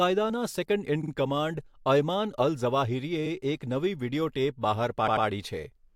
કાયદાના second in command Ayman al ઝવાહિરીએ એક નવી વીડિયો ટેપ બહાર પાડી છે.